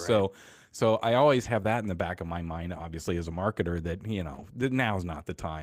Right. So so I always have that in the back of my mind, obviously, as a marketer, that, you know, now now's not the time